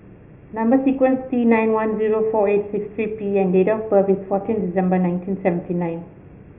number sequence T nine one zero four eight six three P and date of birth is fourteen December nineteen seventy nine